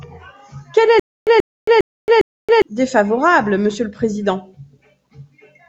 Quel est ? Défavorable, monsieur le président.